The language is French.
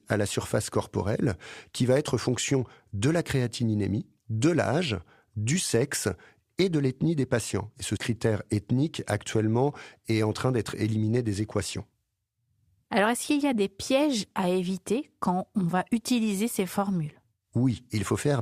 à la surface corporelle, qui va être fonction de la créatininémie, de l'âge, du sexe et de l'ethnie des patients. Et ce critère ethnique, actuellement, est en train d'être éliminé des équations. Alors, est-ce qu'il y a des pièges à éviter quand on va utiliser ces formules oui, il faut faire